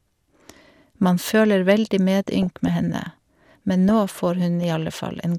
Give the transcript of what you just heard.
Man føler veldig medynk med henne, men nå får hun i alle fall en